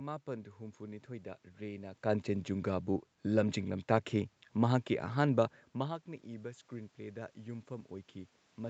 ꯆꯃꯥꯄꯟ ꯍꯨꯝꯐꯨ ꯅꯤꯊꯣꯏꯗ ꯔꯦꯅ ꯀꯥꯟꯆꯦꯟꯖꯨꯡꯒꯥꯕꯨ ꯂꯝꯖꯤꯡ ꯂꯝꯇꯥꯛꯈꯤ, ꯃꯍꯥꯛꯀꯤ ꯑꯍꯥꯟꯕ ꯃꯍꯥꯛꯅ ꯏꯕ ꯁꯀ꯭ꯔꯤꯟꯄ꯭ꯂꯦꯗ ꯌꯨꯝꯐꯝ ꯑꯣꯏꯈꯤ꯫